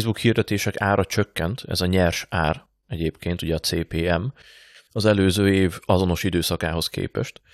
Facebook hirdetések ára csökkent, ez a nyers ár egyébként, ugye a CPM, az előző év azonos időszakához képest,